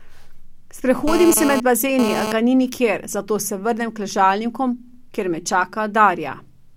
Sprehodim se med bazeni, a ga ni nikjer, zato se vrnem k ležalnikom, kjer me čaka Darja.